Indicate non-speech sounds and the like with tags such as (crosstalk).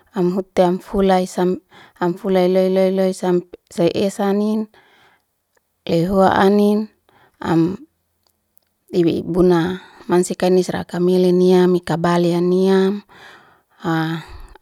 am hute am fulay sam am fulay loy loy loy loy (hesitation) se esanim ehua anin am ibuna mansia kainis raka mele niam mika balya niam (hesitation)